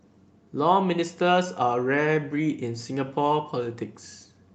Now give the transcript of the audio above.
Law Ministers are a rare breed in Singapore politics